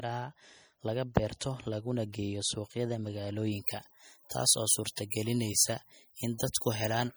beeraha laga beerto laguna geeyo suuqyada magaalooyinka, taas oo suurto gelinaysa in dadku helaan